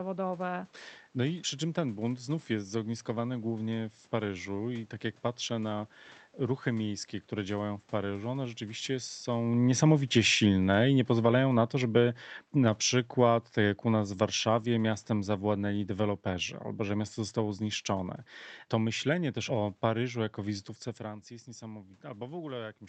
zawodowe. No i przy czym ten bunt znów jest zogniskowany głównie w Paryżu i tak jak patrzę na ruchy miejskie, które działają w Paryżu, one rzeczywiście są niesamowicie silne i nie pozwalają na to, żeby na przykład, tak jak u nas w Warszawie, miastem zawładnęli deweloperzy albo że miasto zostało zniszczone. To myślenie też o Paryżu jako wizytówce Francji jest niesamowite, albo w ogóle o jakimś